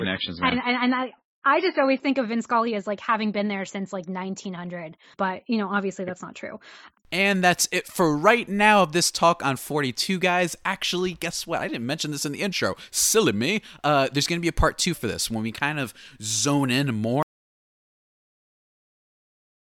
connections, man. And, and, and I, I just always think of Vin Scully as like having been there since like 1900, but you know, obviously that's not true. And that's it for right now of this talk on 42, guys. Actually, guess what? I didn't mention this in the intro. Silly me. Uh, there's going to be a part two for this when we kind of zone in more